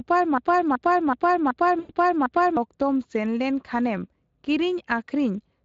ᱥᱩᱯᱟᱨᱢᱟᱨᱠᱮᱴᱨᱮ ᱚᱠᱛᱚᱢ ᱥᱮᱱᱞᱮᱱ ᱠᱷᱟᱱᱮᱢ ᱠᱤᱨᱤᱧ ᱟᱹᱠᱷᱨᱤᱧ